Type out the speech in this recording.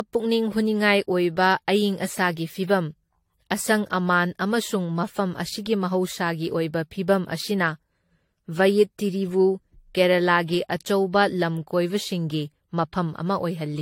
ꯄꯨꯛꯅꯤꯡ ꯍꯨꯅꯤꯡꯉꯥꯏ ꯑꯣꯏꯕ ꯑꯏꯪ ꯑꯁꯥꯒꯤ ꯐꯤꯚꯝ, ꯑꯁꯪ ꯑꯃꯥꯟ ꯑꯃꯁꯨꯡ ꯃꯐꯝ ꯑꯁꯤꯒꯤ ꯃꯍꯧꯁꯥꯒꯤ ꯑꯣꯏꯕ ꯐꯤꯚꯝ ꯑꯁꯤꯅ ꯚꯌꯤꯠꯇꯤꯔꯤꯕꯨ ꯀꯦꯔꯥꯂꯥꯒꯤ ꯑꯆꯧꯕ ꯂꯝꯀꯣꯏꯕꯁꯤꯡꯒꯤ ꯃꯐꯝ ꯑꯃ ꯑꯣꯏꯍꯜꯂꯤ꯫